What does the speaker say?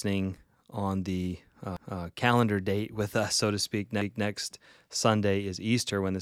listening on the uh, calendar date with us, so to speak. Next Sunday is Easter when this